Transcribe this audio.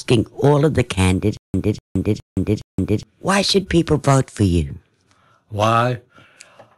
asking all of the candidates. Why should people vote for you? Why?